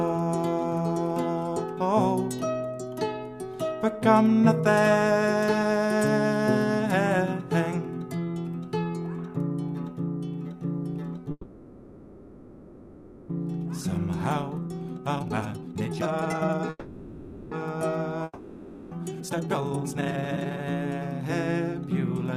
overcome nothing. Somehow. Rosemary.